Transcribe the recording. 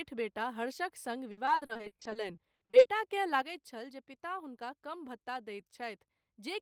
बेटा हर्षक सङ्ग विवाद रहैत छलनि, बेटाकेँ लगैत छल जे पिता हुनका कम भत्ता दैत छथि, जे कि